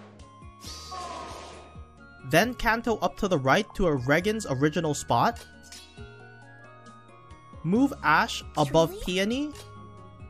Then Canto up to the right to a Reginn's original spot. Move Ash above Peony.